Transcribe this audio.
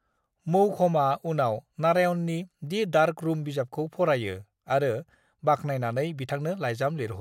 मौघमआ उनाव नारायणनि 'the dark room' बिजाबखौ फरायो आरो बाख्नायनानै बिथांनो लाइजाम